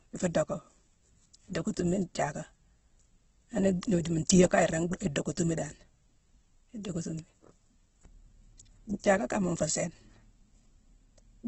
ifu docka, idockutimi nthiaaka. an-gnojuma ntiiyéma kan, iringi-idockatimi dan, mu dockatimi. Nthiaka kamma nféé sééne.